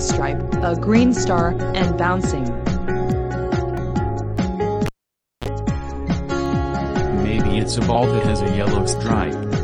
stripe, a green star, and bouncing? Maybe it's a ball that has a yellow stripe.